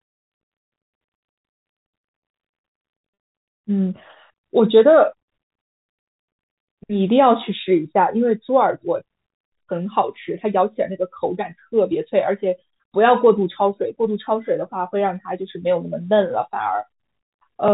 嗯，我觉得你一定要去试一下，因为猪耳朵很好吃，它咬起来那个口感特别脆，而且不要过度焯水，过度焯水的话会让它就是没有那么嫩了，反而。